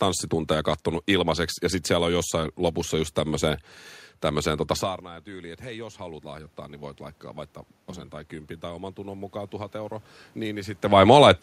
tanssitunteja kattonut ilmaiseksi ja sitten siellä on jossain lopussa just tämmöiseen tämmöiseen tota saarnaajan tyyliin, että hei, jos haluat lahjoittaa, niin voit laittaa vaikka vitosen mm. tai kympin tai oman tunnon mukaan tuhat euroa. Niin, niin sitten vaimo on